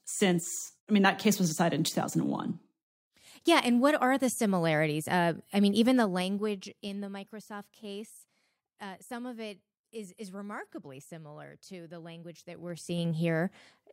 since, I mean, that case was decided in 2001. Yeah. And what are the similarities? Uh, I mean, even the language in the Microsoft case, uh, some of it is is remarkably similar to the language that we're seeing here.